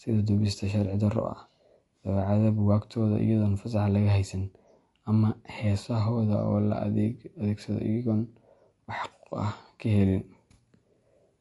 sida duubista sharci-darro ah, daabacaadda buugaagtooda iyadoon fasax laga haysan, ama heesahooda oo la adeegsado iyagoon wax xuquuq ah ka helin.